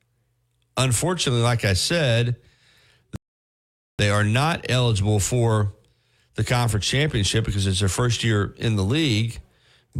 Unfortunately, like I said, they are not eligible for the conference championship because it's their first year in the league.